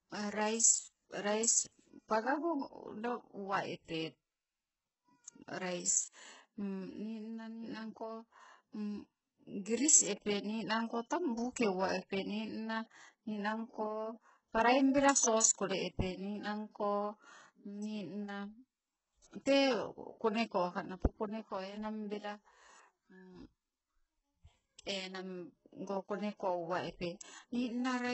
rais, rais pagago uwe epee rais ninna ninangko cris eppe nina tang buu kee uwa epee nina ninanko praim bella sos kole epee ninna tee, teego konneko enanbela tego koneko uwa, epee. Rais